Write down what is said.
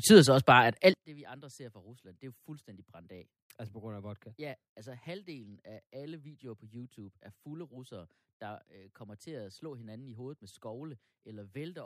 betyder så også bare, at alt det, vi andre ser fra Rusland, det er jo fuldstændig brændt af. Altså på grund af vodka? Ja, altså halvdelen af alle videoer på YouTube er fulde russere, der øh, kommer til at slå hinanden i hovedet med skovle, eller vælte